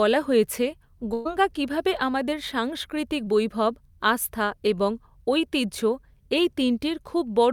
বলা হয়েছে গঙ্গা কিভাবে আমাদের সাংস্ক্রৃতিক বৈভব, আস্থা এবং ঐতিহ্য এই তিনটির খুব বড়